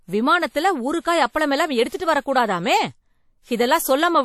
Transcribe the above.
விமானத்துல ஊறுகாய், அப்பளம் எல்லாம் எடுத்துட்டு வரக் கூடாதாமே, இதெல்லாம் சொல்லாம